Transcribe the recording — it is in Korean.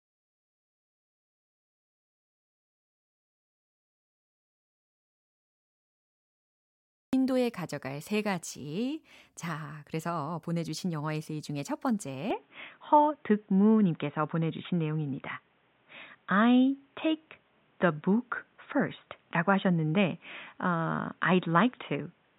무인도에 가져갈 세 가지. 자, 그래서 보내주신 영어 에세이 중에 첫 번째, 허득무님께서 보내주신 내용입니다. I take the book first 라고 하셨는데, uh, I'd like to